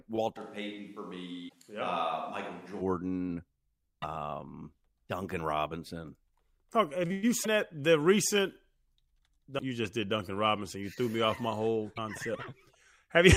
Walter Payton for me, yep. uh, Michael Jordan, um, Duncan Robinson. have you that the recent don't you just did Duncan Robinson? You threw me off my whole concept. have